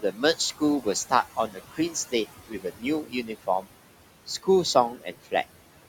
the merged school will start on a clean slate with a new uniform school song and flag